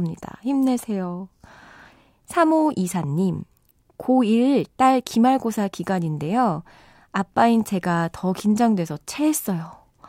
겁니다. 힘내세요. 3호 이사님, 고1 딸 기말고사 기간인데요. 아빠인 제가 더 긴장돼서 체했어요.